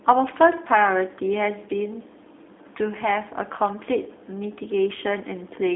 our first priority has been to have a complete mitigation in place